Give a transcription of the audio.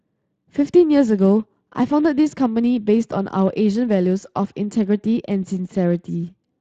fifteen years ago I founded this company based on our Asian values of integrity and sincerity